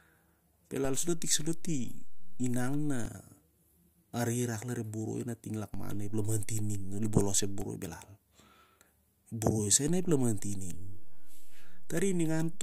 i bolos ep boroi, belal. Boroi sen na ep lamantin in. Tari ningan